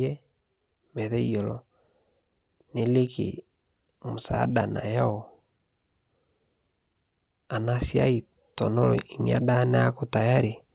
meteyoloo nilikii msaada nayau ana siai teneloo inia daa neakuu tayari